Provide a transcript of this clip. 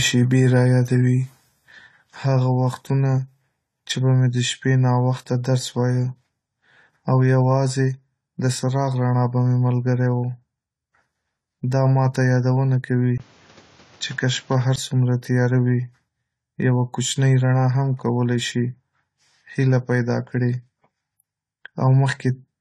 شېبې رایادوي، هغه وختونه چې به مې د شپې ناوخته درس وایه او یوازې د څراغ رڼا به مې ملګرې وه. دا ماته یادونه کوي چې که شپه هر څومره تیاره وي، یوه کوچنۍ رڼا هم کولی شي هیله پیدا کړي او مخکې